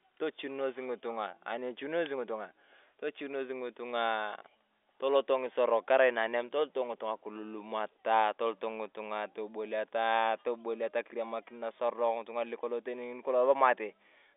tochununos ng'itung'a. Ani echununosi ng'itung'a tochununos ng'itung'a, ani echununosi ng'itung'a toloto ng’isorok kerai nanam toloto ng'itung'a kilulumata, toloto ng'itung'a toboliata kiriamakinos nasorok, ng'itung'a teni lukolong esomatee,